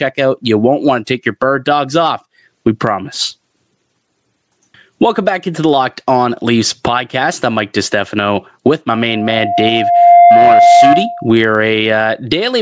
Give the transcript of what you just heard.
checkout. You won't want to take your bird dogs off. We promise. Welcome back into the Locked On Leafs podcast. I'm Mike DiStefano with my main man, Dave Morassutti. We're a uh, daily